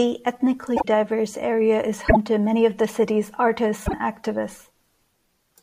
The ethnically diverse area is home to many of the city's artists activists.